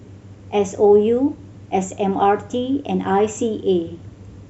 S O U S M R T and I C A